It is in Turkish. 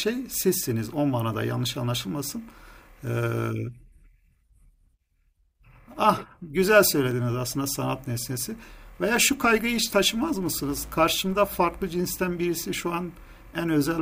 şey sizsiniz o manada yanlış anlaşılmasın. E, Ah güzel söylediniz aslında sanat nesnesi. Veya şu kaygıyı hiç taşımaz mısınız? Karşımda farklı cinsten birisi şu an en özel